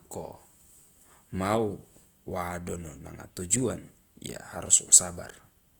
nako mau wa adono nanga tujuan ya harus wo sabar,